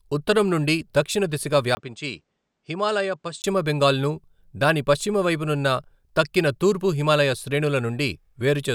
ఉత్తరం నుండి దక్షిణ దిశగా వ్యాపించి, హిమాలయ పశ్చిమ బెంగాల్ను దాని పశ్చిమవైపునున్న తక్కిన తూర్పు హిమాలయ శ్రేణుల నుండి వేరు